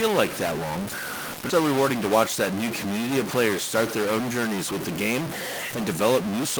feel like that long, but so rewarding to watch that new community of players start their own journeys with the game and develop new